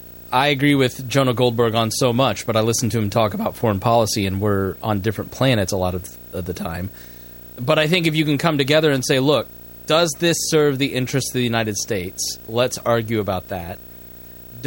I agree with Jonah Goldberg on so much, but I listen to him talk about foreign policy and we're on different planets a lot of, of the time. But I think if you can come together and say, look, does this serve the interests of the United States? Let's argue about that.